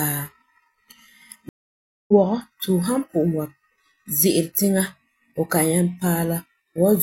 paɛ ti fu san pugum ze'ele tiŋa fu kan nyaŋɛ paɛ la fu wan